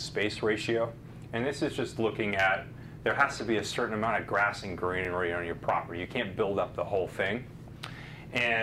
space ratio. And this is just looking at there has to be a certain amount of grass and greenery on your property. You can't build up the whole thing. And